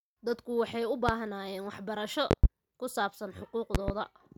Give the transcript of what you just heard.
Dadku waxay u baahnaayeen waxbarasho ku saabsan xuquuqdooda.